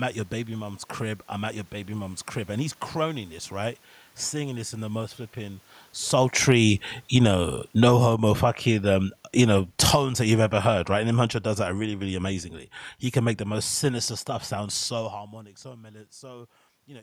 at your baby mum's crib. I'm at your baby mum's crib. And he's croning this, right? Singing this in the most flipping sultry, you know, no homo fucking, um, you know, tones that you've ever heard, right? And M. Huncho does that really, really amazingly. He can make the most sinister stuff sound so harmonic, so melodic, so, you know,